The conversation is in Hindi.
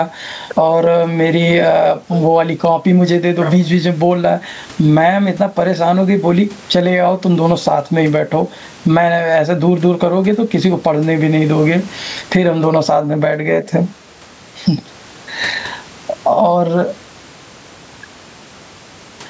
और अ, मेरी अ, वो वाली कॉपी मुझे दे दो बीच बीच में बोल रहा है मैम इतना परेशान हो गई बोली चले आओ तुम दोनों साथ में ही बैठो मैं ऐसे दूर दूर करोगे तो किसी को पढ़ने भी नहीं दोगे फिर हम दोनों साथ में बैठ गए थे और